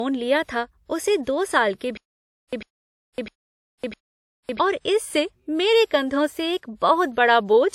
लिया था, उसे दो साल के और इससे मेरे कंधों से एक बहुत बड़ा बोझ